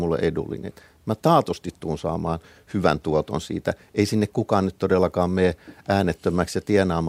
mulle edullinen. Mä taatusti tuun saamaan hyvän tuoton siitä. Ei sinne kukaan nyt todellakaan mene äänettömäksi ja